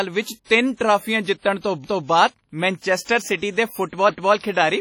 ਵਿੱਚ ਤਿੰਨ ਟਰਾਫੀਆਂ ਜਿੱਤਣ ਤੋਂ ਬਾਅਦ ਮੈਨਚੈਸਟਰ ਸਿਟੀ ਦੇ ਫੁੱਟਬਾਲ ਖਿਡਾਰੀ